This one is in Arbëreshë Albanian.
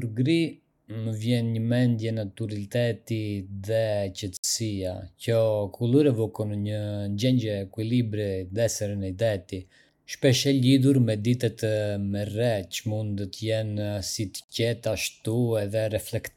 gri, më vjen në mendje neutraliteti dhe qetësia. Kjo kulur evokon një ndjenjë ekuilibri dhe sereniteti, shpesh e lidhur me ditët me re që mund të jenë si të qeta ashtu edhe reflektive.